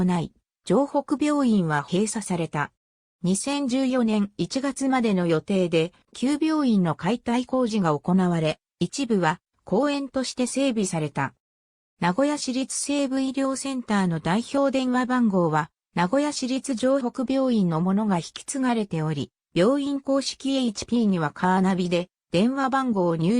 い、上北病院は閉鎖された。2014年1月までの予定で、旧病院の解体工事が行われ、一部は公園として整備された。名古屋市立西部医療センターの代表電話番号は、名古屋市立城北病院のものが引き継がれており、病院公式 HP にはカーナビで電話番号を入